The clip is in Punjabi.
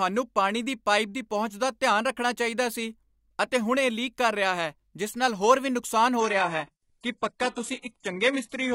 ਤੁਹਾਨੂੰ ਪਾਣੀ ਦੀ ਪਾਈਪ ਦੀ ਪਹੁੰਚ ਦਾ ਧਿਆਨ ਰੱਖਣਾ ਚਾਹੀਦਾ ਸੀ, ਅਤੇ ਹੁਣ ਇਹ ਲੀਕ ਕਰ ਰਿਹਾ ਹੈ ਜਿਸ ਨਾਲ ਹੋਰ ਵੀ ਨੁਕਸਾਨ ਹੋ ਰਿਹਾ ਹੈ! ਕੀ ਪੱਕਾ ਤੁਸੀਂ ਇੱਕ ਚੰਗੇ ਮਿਸਤਰੀ